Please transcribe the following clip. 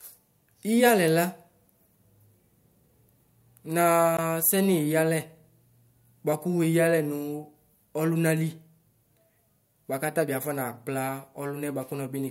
la nasɛnu ɩyalɛ buaku weyalɛ nu ɔlunali buaku atani bi akɔ nakpla ɔlunɛ buaku nɔbi